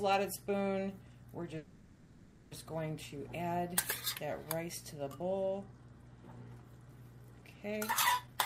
slotted spoon, we're just going to add that rice to the bowl. Okay.